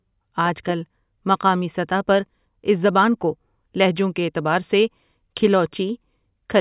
آج کل مقامی سطح پر اس زبان کو لہجوں کے اعتبار سے کھلوچی